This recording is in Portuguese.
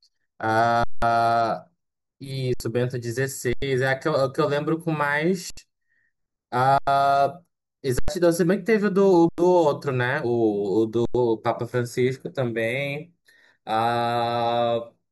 Ah, isso, Bento dezesseis é a que eu, a que eu lembro com mais ah, exatidão. Se bem que teve o do, o do outro, né? O, o do Papa Francisco também. Ah,